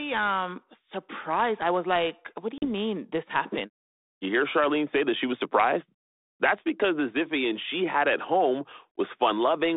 um surprised. I was like, what do mean this happened? You hear Charlene say that she was surprised? That's because the Ziffian she had at home was fun loving,